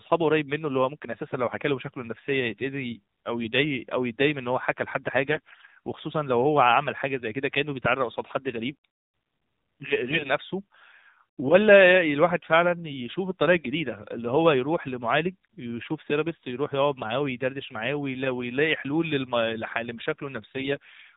اصحابه قريب منه اللي هو ممكن اساسا لو حكى له مشاكله النفسيه يتاذي او يضايق او يتضايق من ان هو حكى لحد حاجه وخصوصا لو هو عمل حاجه زي كده كانه بيتعرى قصاد حد غريب غ- غير نفسه ولا الواحد فعلا يشوف الطريقه الجديده اللي هو يروح لمعالج يشوف سيرابيست يروح يقعد معاه ويدردش معاه ويلا- ويلاقي حلول للم... لح- لمشاكله النفسيه